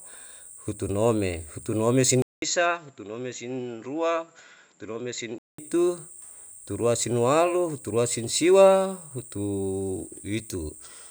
hutu nome. hutu nome sin isa hutu nome sin rua hutu nome sin itu hutu rua sin walu hutu rua sin siwa hutu itu.